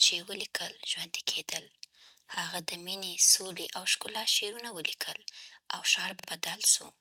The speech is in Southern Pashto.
چې یې ولیکل، ژوندی کېدل. هغه د مینې، سولې او ښکلا شعرونه ولیکل، او ښار بدل سو: